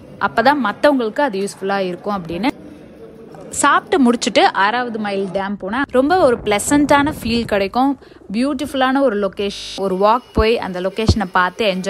அப்போ தான் மற்றவங்களுக்கு அது யூஸ்ஃபுல்லாக இருக்கும் அப்படின்னு சாப்பிட்டு முடிச்சுட்டு ஆறாவது மைல் டேம் போனால் ரொம்ப ஒரு ப்ளசண்ட்டான ஃபீல் கிடைக்கும் பியூட்டிஃபுல்லான ஒரு லொக்கேஷன் ஒரு வாக் போய் அந்த லொக்கேஷனை பார்த்து என்ஜாய்